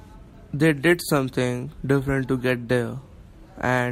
They did something different to get there and